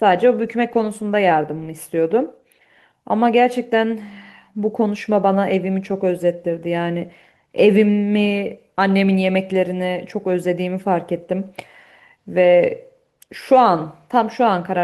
Sadece o bükme konusunda yardımımı istiyordu. Ama gerçekten bu konuşma bana evimi çok özlettirdi. Yani evimi, annemin yemeklerini çok özlediğimi fark ettim. Ve şu an, tam şu an karar